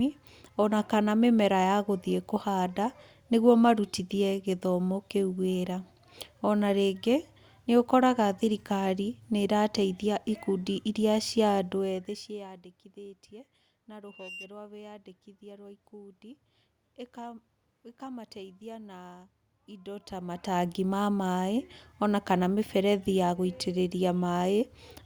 ona kana mĩmera ya gũthiĩ kũhanda nĩguo marutithie gĩthomo kĩu wĩra. Ona rĩngĩ nĩ ũkoraga thirikari nĩ ĩrateihia ikundi iria cia andũ ethĩ ciĩandĩkithĩtie na rũhonge rwa wĩandĩkithia rwa ikundi, ĩkamateithia na indo ta matangi ma maaĩ, ona kana mĩberethi ya gũitĩrĩria maaĩ